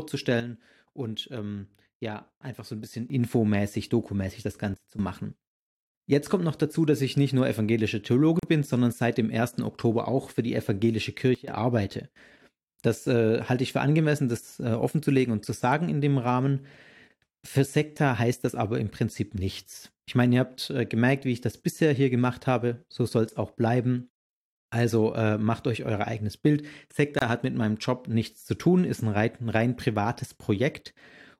vorzustellen und ähm, ja, einfach so ein bisschen infomäßig, dokumäßig das Ganze zu machen. Jetzt kommt noch dazu, dass ich nicht nur evangelischer Theologe bin, sondern seit dem 1. Oktober auch für die evangelische Kirche arbeite. Das äh, halte ich für angemessen, das äh, offenzulegen und zu sagen in dem Rahmen. Für Sekta heißt das aber im Prinzip nichts. Ich meine, ihr habt äh, gemerkt, wie ich das bisher hier gemacht habe. So soll es auch bleiben. Also äh, macht euch euer eigenes Bild. Sekta hat mit meinem Job nichts zu tun, ist ein rein, ein rein privates Projekt.